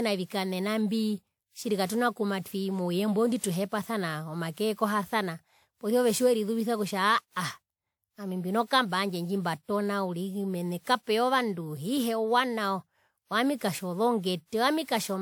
vikanena mbi tjiri katuna kumatwii mouyembwi oondi tuhepasana omake yekohasana posia ove tjiwerizuvisa kutja aahaa ami mbino kamba yandje ndjimbatona uriri mene kapeya ovandu hihewa nao owami katjozongete owami